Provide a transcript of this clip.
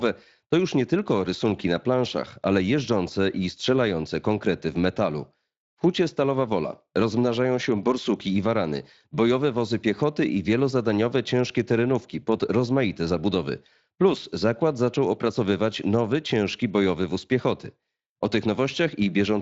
to już nie tylko rysunki na planszach, ale jeżdżące i strzelające konkrety w metalu. W hucie Stalowa Wola rozmnażają się borsuki i warany, bojowe wozy piechoty i wielozadaniowe ciężkie terenówki pod rozmaite zabudowy. Plus zakład zaczął opracowywać nowy ciężki bojowy wóz piechoty. O tych nowościach i bieżącej